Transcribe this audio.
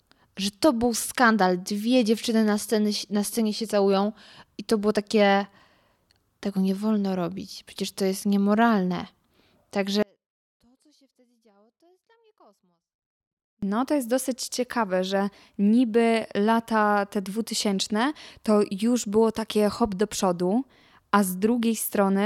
Że to był skandal. Dwie dziewczyny na, sceny, na scenie się całują i to było takie... Tego nie wolno robić. Przecież to jest niemoralne. Także No, to jest dosyć ciekawe, że niby lata te dwutysięczne to już było takie hop do przodu, a z drugiej strony